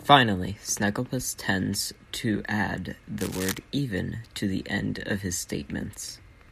Finally, Snagglepuss tends to add the word "even" to the end of his statements.